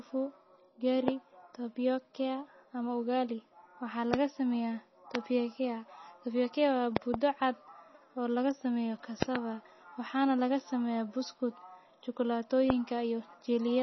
fufu ugali taboyokia ama ugali , waxaa lagasameyaah taboyikea, Taboyikea wa budo cad oo lagasameyo cassava waxaa lagasameyaah busuk chokolsyotinka iyo jil